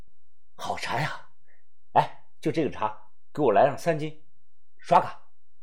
好茶呀，哎，就这个茶，给我来上三斤，刷卡。